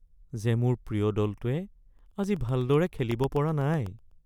যে মোৰ প্ৰিয় দলটোৱে আজি ভালদৰে খেলিব পৰা নাই।